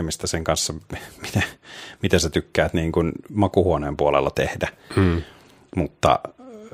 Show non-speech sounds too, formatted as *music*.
tekemistä sen kanssa, *laughs* mitä, mitä sä tykkäät niin kuin makuhuoneen puolella tehdä. Hmm. Mutta